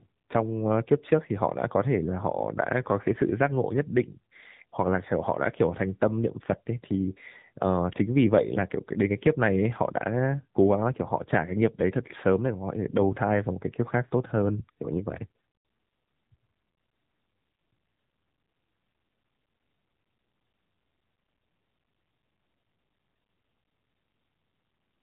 trong ờ, kiếp trước thì họ đã có thể là họ đã có cái sự giác ngộ nhất định hoặc là kiểu họ đã kiểu thành tâm niệm Phật ấy thì ờ, chính vì vậy là kiểu cái- đến cái kiếp này ấy, họ đã cố gắng là kiểu họ trả cái nghiệp đấy thật sớm để họ đầu thai vào một cái kiếp khác tốt hơn kiểu như vậy